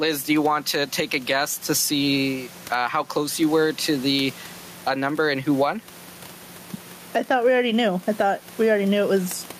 Liz, do you want to take a guess to see uh, how close you were to the a uh, number and who won? I thought we already knew. I thought we already knew it was